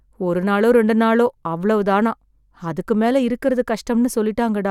ஒரு நாளும் ரெண்டு நாளோ அவ்வளவுதானாம்! அதுக்கு மேல இருக்குறது கஷ்டம்னு சொல்லிட்டாங்க,